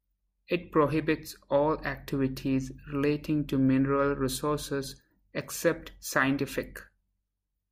It prohibits all activities relating to mineral resources except scientific.